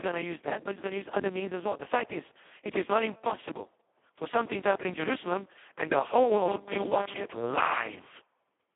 going to use that, but He's going to use other means as well. The fact is, it is not impossible for something to happen in Jerusalem and the whole world be watching it live.